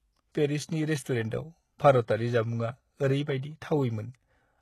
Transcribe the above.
पेरिसनि रेस्टुरेन्टआव भारतारि जामुंआ ओरैबायदि थावैमोन